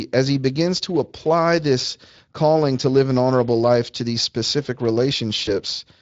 as he begins to apply this calling to live an honorable life to these specific relationships,